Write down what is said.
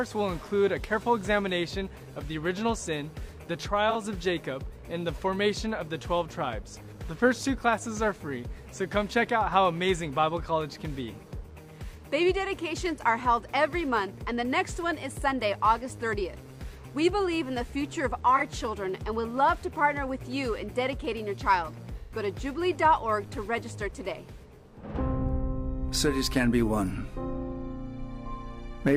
will include a careful examination of the original sin, the trials of Jacob, and the formation of the 12 tribes. The first two classes are free, so come check out how amazing Bible college can be. Baby dedications are held every month, and the next one is Sunday, August 30th. We believe in the future of our children and would love to partner with you in dedicating your child. Go to jubilee.org to register today. Cities can be won. Maybe